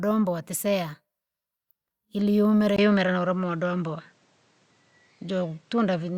watiseya. Ili yumire yumire noromodomboa, jo tunda vi-